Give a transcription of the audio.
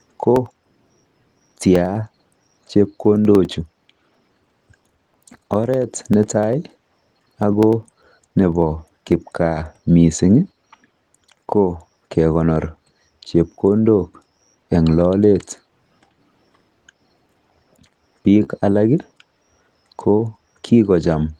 ko -tia chepkondochu. Oret netai ako nepo kipkaa mising ko kekonor chepkondok eng lolet. Biik alak ko kikocham